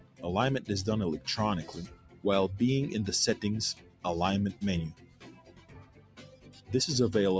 Alignment is done electronically while being in the Settings Alignment menu. This is available